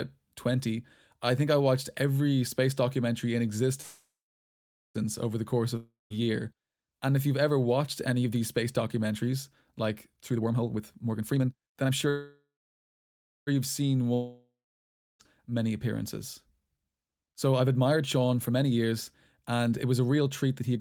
20. I think I watched every space documentary in existence over the course of year. And if you've ever watched any of these space documentaries, like Through the Wormhole with Morgan Freeman, then I'm sure you've seen one many appearances. So I've admired Sean for many years, and it was a real treat that he